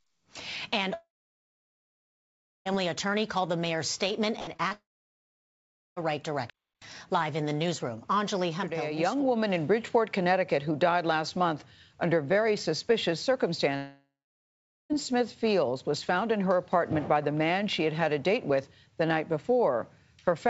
And family attorney called the mayor's statement and actions right direction. Live in the newsroom, Anjali Hemphill. A young woman in Bridgeport, Connecticut, who died last month under very suspicious circumstances. Smith Fields was found in her apartment by the man she had had a date with the night before. Her